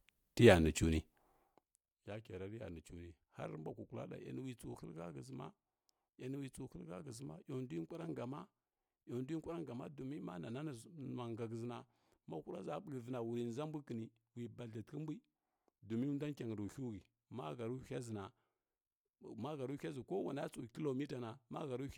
tə ya ni cuni ha rəghə mbwa kukula ɗa na əyi nə wi tso hətha həsəma əyindwi kwara nha əyindwi kwara nha ma domi ma kwara nanə ʒə nə nwa nha na həʒʒ nə nwa nha həʒəna ma hura ʒa’məlvəna wuri ndʒa mbwi kəni wibadləntəghə mbwi domin ndwi kiany rə hiuwi ma harə hiuwa ʒəna-ma harə hiiwa ʒə ko wana tsʒo nə killomitana ma harə hiuwa